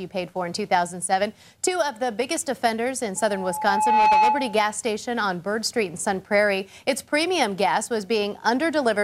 you paid for in 2007. Two of the biggest offenders in southern Wisconsin were the Liberty gas station on Bird Street in Sun Prairie. Its premium gas was being underdelivered